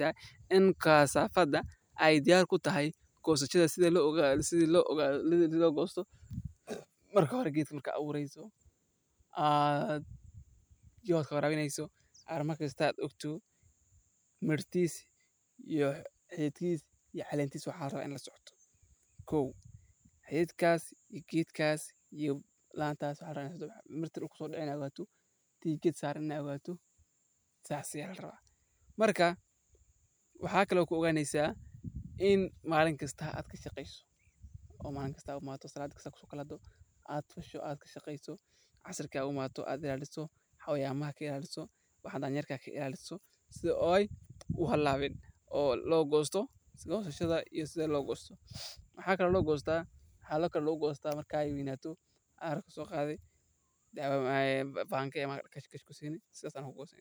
xilli sax ah oo goosashada loo sameeyay.